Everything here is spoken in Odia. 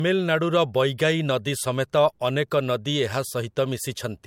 ତାମିଲନାଡୁର ବୈଗାଇ ନଦୀ ସମେତ ଅନେକ ନଦୀ ଏହା ସହିତ ମିଶିଛନ୍ତି